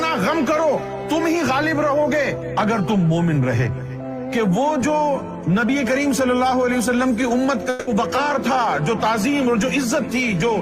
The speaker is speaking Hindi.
न गम करो तुम ही गालिब रहोगे अगर तुम मोमिन रहे कि वो जो नबी करीम सल्लल्लाहु अलैहि वसल्लम की उम्मत वकार था जो ताजीम और जो इज्जत थी जो